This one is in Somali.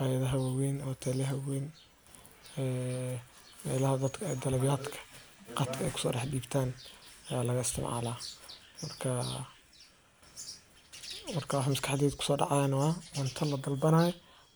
maqaayadda ha gogeen, hoteellyahay ha gogeen. Eeee, wiilaa dadka ee dhalabyaadka qatka ikhsan raxiibbiibtaan ee laga isticmaalaa lahaa. Warkaaa, warka haween misk xadigii kusoo dhacaan waa, wantaan la dalbanahay